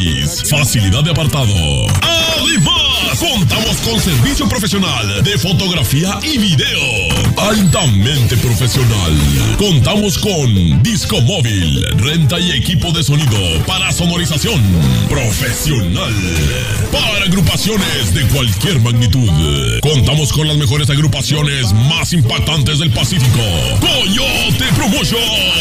Facilidad de apartado. Además, contamos con servicio profesional de fotografía y video. Altamente profesional. Contamos con disco móvil, renta y equipo de sonido para sonorización. Profesional de cualquier magnitud. Contamos con las mejores agrupaciones más impactantes del Pacífico. Coyote Promotions.